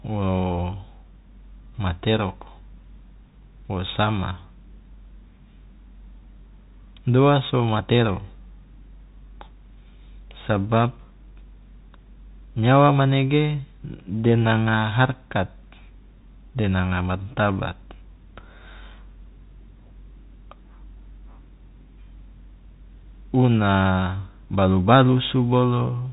wo materoko wo sama doa so matero, sabab nyawa manege de nanga harkat de nanga martabat, una balu balusu bolo